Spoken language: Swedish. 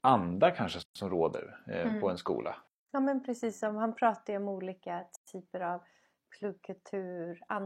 anda kanske som råder eh, mm. på en skola. Ja men precis som han pratar ju om olika typer av pluggkultur,